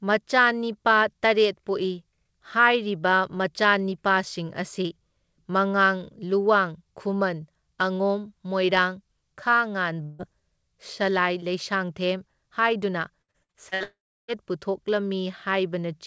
ꯃꯆꯥꯅꯤꯄꯥ ꯇꯔꯦꯠ ꯄꯣꯛꯏ, ꯍꯥꯏꯔꯤꯕ ꯃꯆꯥꯅꯤꯄꯥꯁꯤꯡ ꯑꯁꯤ ꯃꯉꯥꯡ, ꯂꯨꯋꯥꯡ, ꯈꯨꯃꯟ, ꯑꯉꯣꯝ, ꯃꯣꯏꯔꯥꯡ, ꯈꯥ ꯉꯥꯟꯕ, ꯁꯂꯥꯏ ꯂꯩꯁꯥꯡꯊꯦꯝ ꯍꯥꯏꯗꯨꯅ ꯁꯂꯥꯏ ꯄꯨꯊꯣꯛꯂꯝꯃꯤ ꯍꯥꯏꯕꯅꯆꯤꯡꯕꯁꯤ